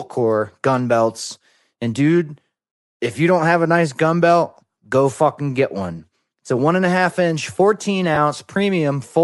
core gun belts. And dude, if you don't have a nice gun belt, go fucking get one. It's a one and a half inch, 14 ounce premium full